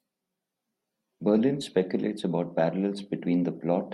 Berlin speculates about parallels between the plot